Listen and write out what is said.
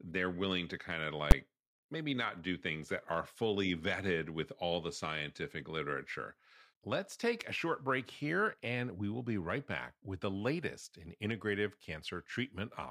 they're willing to kind of like maybe not do things that are fully vetted with all the scientific literature. Let's take a short break here, and we will be right back with the latest in integrative cancer treatment